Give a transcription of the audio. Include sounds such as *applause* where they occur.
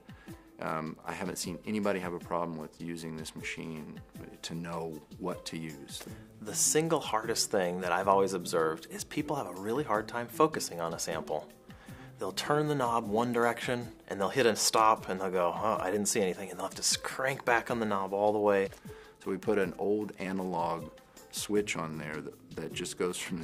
Um, I haven't seen anybody have a problem with using this machine to know what to use. The single hardest thing that I've always observed is people have a really hard time focusing on a sample. They'll turn the knob one direction and they'll hit a stop and they'll go, oh, I didn't see anything, and they'll have to crank back on the knob all the way. So we put an old analog switch on there that, that just goes from *laughs*